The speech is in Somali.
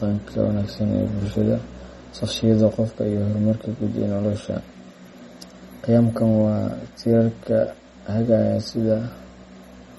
hab-dhaqanka wanaagsan ee bulshada, shaqsiyadda qofka, iyo horumarka guud ee nolosha. Qiyamkan waa tiirarka hagaya sida